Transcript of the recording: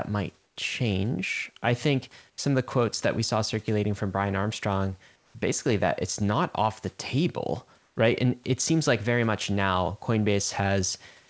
might change? I think some of the quotes that we saw circulating from Brian Armstrong basically that it's not off the table, right? And it seems like very much now Coinbase has